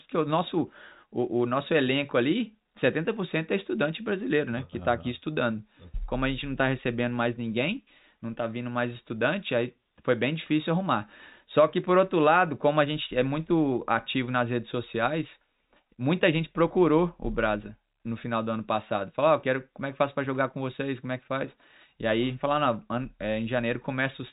porque o nosso, o, o nosso elenco ali, 70% é estudante brasileiro, né? Que tá aqui estudando. Como a gente não tá recebendo mais ninguém, não tá vindo mais estudante, aí foi bem difícil arrumar. Só que por outro lado, como a gente é muito ativo nas redes sociais, muita gente procurou o Brasa no final do ano passado. Falou, quero, como é que faz para jogar com vocês? Como é que faz? E aí, falar, é, em janeiro começa os